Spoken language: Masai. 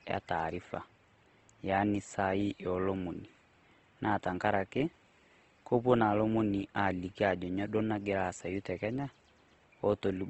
etaarifa, Yani isaai olomoni naa tengaraki kepuo naa lomoni aaliki aajoki kanyio naa nagira aasau tekenya o tolubot